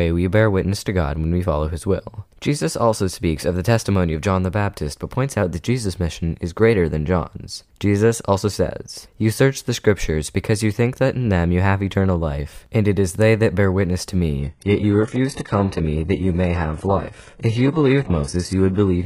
way, we bear witness to God when we follow his will. Jesus also speaks of the testimony of John the Baptist, but points out that Jesus' mission is greater than John's. Jesus also says, You search the Scriptures because you think that in them you have eternal life, and it is they that bear witness to me, yet you refuse to come to me that you may have life. If you believed Moses, you would believe